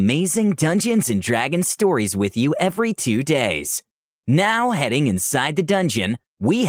amazing Dungeons and Dragons stories with you every 2 days. Now heading inside the dungeon, we